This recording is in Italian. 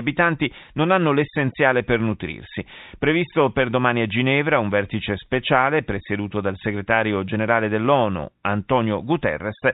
abitanti non hanno l'essenziale per nutrirsi. Previsto per domani a Ginevra un vertice speciale presieduto dal segretario generale dell'ONU Antonio Guterres